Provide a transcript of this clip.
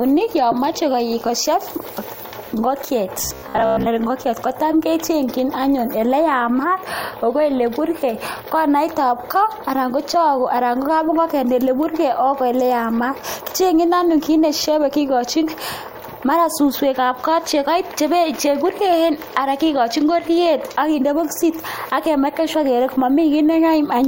ko ngomoje kosheb ingokiet anan kolok ingokiet kechenjin anyun ole yamat ako ole burgei konaitab ko anan ko choge anan ko kapingoken ole burgei ak ole yamat. Kichenjin anyun kit ne shebei kikojin mara[cs[ suswekab kot cheburkeen ana kikoji ngoriet ak kinde bokisit ak kemekan sure kele mamikiy ne keim